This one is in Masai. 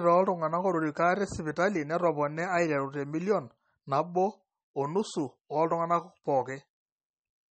tooltung'anak otoriko ate sipitali netopone aiterru temillion nabo onusu ooltung'anak pooki